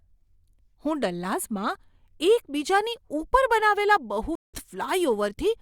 હું ડલ્લાસમાં એકબીજાની ઉપર બનાવેલા બહુવિધ ફ્લાયઓવરથી